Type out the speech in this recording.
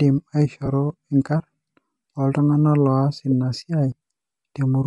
aishoru inkarn oltungana loas ina siai temurua